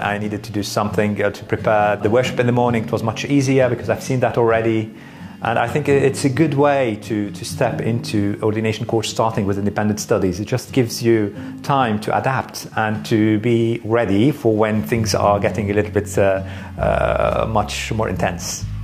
I needed to do something uh, to prepare the worship in the morning. It was much easier because I've seen that already. And I think it's a good way to, to step into ordination course starting with independent studies. It just gives you time to adapt and to be ready for when things are getting a little bit uh, uh, much more intense.